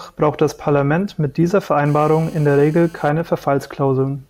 braucht das Parlament mit dieser Vereinbarung in der Regel keine Verfallsklauseln.